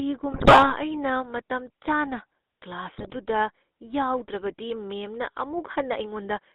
ꯀꯔꯤꯒꯨꯝꯕ ꯑꯩꯅ ꯃꯇꯝꯆꯥꯅ ꯀ꯭ꯂꯥꯁ ꯑꯗꯨꯗ ꯌꯥꯎꯗ꯭ꯔꯕꯗꯤ, ꯃꯦꯝꯅ ꯑꯃꯨꯛ ꯍꯟꯅ ꯑꯩꯉꯣꯟꯗ